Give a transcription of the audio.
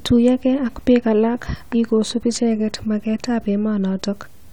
Kituyokei ak bik alak kikosub icheket maket ab emonotok.